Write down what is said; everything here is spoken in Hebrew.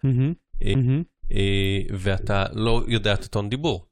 mm-hmm. ואתה לא יודע את הטון דיבור.